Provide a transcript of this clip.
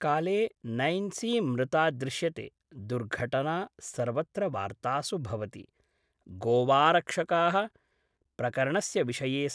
Nancy मृता दृश्यते, दुर्घटना सर्वत्र वार्तासु भवति, गोवाऽऽरक्षकाः प्रकरणस्य विषये